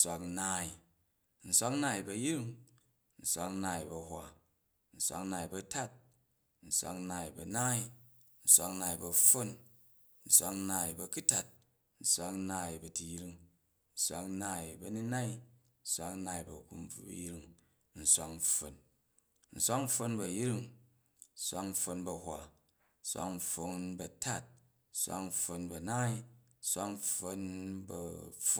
nswak nnaai, nswak nnaai bu̱ a̱yring, nswak nnaai bu̱ a̱hwa, nswak nnaai bu̱ a̱tat, nswak nnaai, nswak nnaai bu̱ a̱pffon, nswak nnaai bu̱ a̱kntat, nswak nnaai bu̱ a̱tuyung, nswak nnaai bu̱ a̱nunai, nswak nnaai bu̱ a̱kunbuyring, nswak npffon, nswak npffon bu̱ a̱yring, nswak npffon bu̱ a̱hwa, nswak npffon bu a̱tat, nswak npffon bu̱ a̱naai, nswak apffon bu̱ a̱pffon.